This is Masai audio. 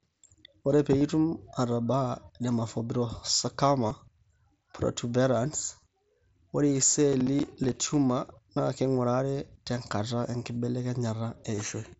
ore pitum atabaa dermatofibrosarcoma protuberans, ore iseli le tumor na kingurare tenkarai enkibelekenyata eishoi.